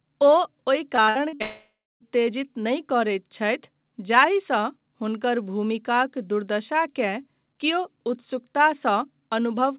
ओ ओहि करुणाकेँ उत्तेजित नहि करैत छथि जाहिसँ हुनकर भूमिकाक दुर्दशाकेँ कियो उत्सुकतासँ अनुभव